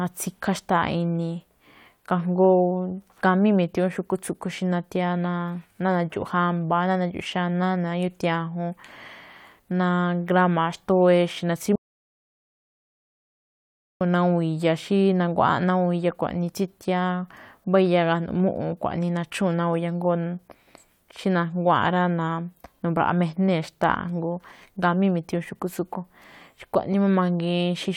natsikhá xtáa ini̱i̱. Kajngó ngamí matha̱ñu̱ú xu̱kú tsúꞌkhue̱n, xí nathiyáá ná nadxo̱ꞌ jamba̱a̱, ná nadxo̱ꞌ xanáá, nadxo̱ꞌ gátiajun. Ná ngramaa xtóo exe̱, natsimúu̱n ná awúun iya xí nanguaꞌáan ná xkuaꞌnii, tsithiyáá mbá iya gajno̱ꞌ mu̱ꞌu̱u̱n xkuaꞌnii nachúu̱n ná awúun iya jngó xí najnguáan rá, nu̱mbra̱ꞌa mijnee̱ xtáa jngó ngamí mi̱thi̱ñúú xu̱kú tsúꞌkhue̱n. Xkuaꞌnii máꞌ mangiin xí